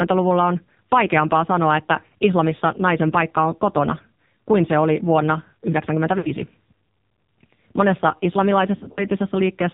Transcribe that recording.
on vaikeampaa sanoa, että islamissa naisen paikka on kotona kuin se oli vuonna 1995. Monessa islamilaisessa poliittisessa liikkeessä